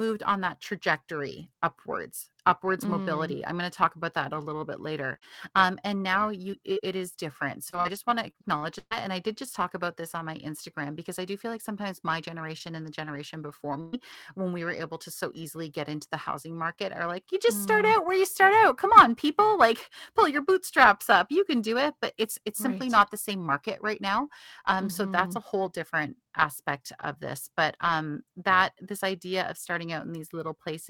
moved on that trajectory upwards upwards mm. mobility. I'm going to talk about that a little bit later. Um, and now you, it, it is different. So I just want to acknowledge that. And I did just talk about this on my Instagram because I do feel like sometimes my generation and the generation before me, when we were able to so easily get into the housing market, are like, you just mm. start out where you start out. Come on, people, like pull your bootstraps up. You can do it. But it's it's simply right. not the same market right now. Um, mm-hmm. So that's mm-hmm. a whole different aspect of this. But um, that this idea of starting out in these little places,